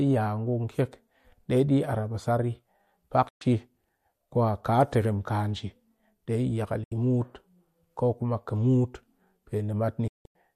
yi ya a ngung kyek ɗe ɗi arap a tsar yi, pak shi kuwa kaa tikem kaa nji, ɗe yi yakal yi mut ko kuma ka mut pe nimat ni